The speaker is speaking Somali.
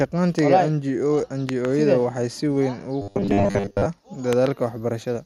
Wadashaqeynta NGO-yadu waxay si weyn u kordhin kartaa dadaalka waxbarashada.